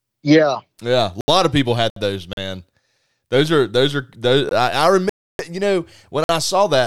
Yeah, yeah. A lot of people had those, man. Those are those are those. I, I remember, you know, when I saw that,